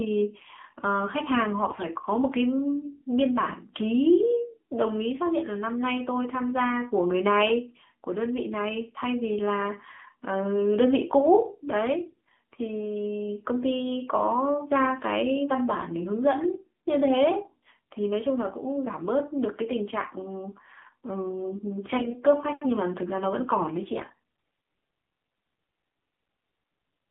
thì ờ, khách hàng họ phải có một cái biên bản ký đồng ý xác nhận là năm nay tôi tham gia của người này của đơn vị này thay vì là ờ, đơn vị cũ đấy thì công ty có ra cái văn bản để hướng dẫn như thế thì nói chung là cũng giảm bớt được cái tình trạng ừ, tranh cướp khách nhưng mà thực ra nó vẫn còn đấy chị ạ